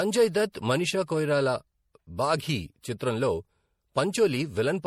సంజయ్ దత్, మనీషా కొయిరాలా బాఘీ చిత్రంలో పంచోలి విలన్